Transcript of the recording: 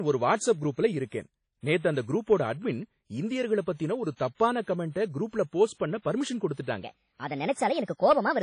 ஒரு வாட்ஸ்ஆப் குரூப்ல இருக்கேன், நேத்து அந்த குரூப்போட அட்மின் இந்தியர்கள பத்தின ஒரு தப்பான கமெண்ட்ட க்ரூப்ல போஸ்ட் பண்ண பர்மிஷன் கொடுத்துட்டாங்க, அத நனைச்சாலே எனக்கு கோவமா